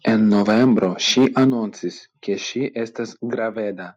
en novembro ŝi anoncis, ke ŝi estas graveda.